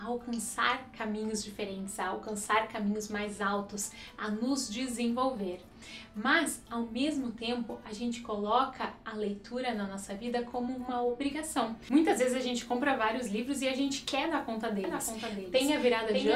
a alcançar caminhos diferentes, a alcançar caminhos mais altos, a nos desenvolver. Mas, ao mesmo tempo, a gente coloca a leitura na nossa vida como uma obrigação. Muitas vezes a gente compra vários livros e a gente quer dar conta deles. Tem a virada de